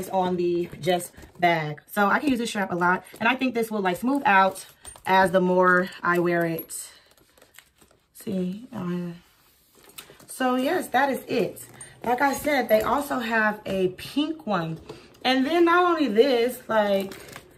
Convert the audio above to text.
on the Jess bag. So I can use this strap a lot. And I think this will like smooth out as the more I wear it. See? So yes, that is it. Like I said, they also have a pink one. And then not only this, like